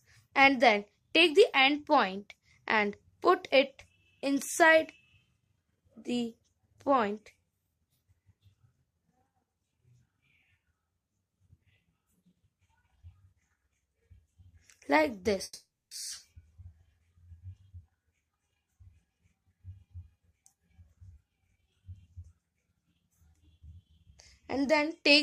And then take the end point and put it inside the point. Like this. And then take